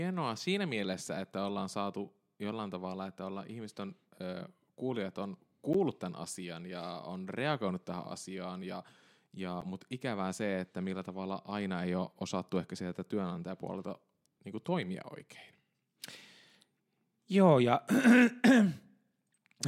hienoa siinä mielessä, että ollaan saatu jollain tavalla, että ollaan ihmiset on, ö, kuulijat on kuullut tämän asian ja on reagoinut tähän asiaan, ja, ja, mutta ikävää se, että millä tavalla aina ei ole osattu ehkä sieltä työnantajapuolelta niin toimia oikein. Joo, ja